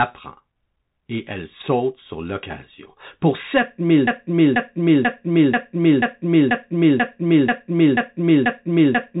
l'apprend et elle saute sur l'occasion. Pour 7000